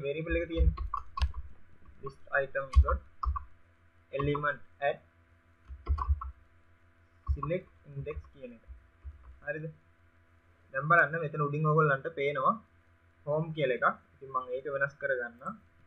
variable එක තියෙන list item dot element at select index කියන එක හරිද දැන් බලන්න මෙතන උඩින් ඔයගොල්ලන්ට පේනවා home කියලා එකක්. ඉතින් මම ඒක වෙනස් කරගන්නම්.